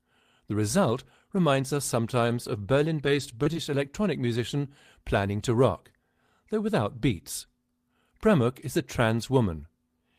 The result reminds us sometimes of Berlin based British electronic musician Planningtorock, though without beats. Pramuk is a trans woman